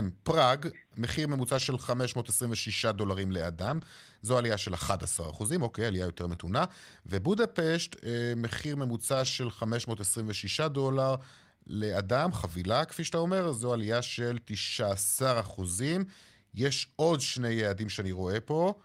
פראג, מחיר ממוצע של 526 דולרים לאדם, זו עלייה של 11 אחוזים, אוקיי, עלייה יותר מתונה. ובודפשט, אה, מחיר ממוצע של 526 דולר לאדם, חבילה, כפי שאתה אומר, זו עלייה של 19 אחוזים. יש עוד שני יעדים שאני רואה פה.